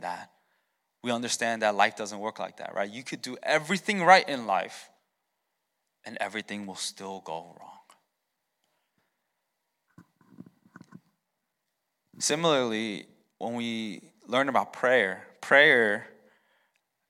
that. We understand that life doesn't work like that, right? You could do everything right in life and everything will still go wrong. Similarly, when we learn about prayer, prayer